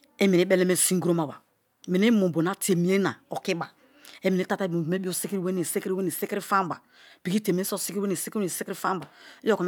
i meni beleme sin krōmaba meni mubu na temiye na ōkība, ī meni tatari mubu me bio sikiri wenū, sikiri wenii sikiri famba piki temiye so sikiri wenii sikiri famba. I okome